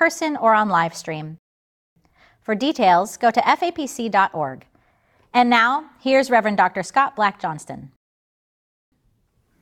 person or on live stream. For details, go to fapc.org. And now, here's Reverend Dr. Scott Black Johnston.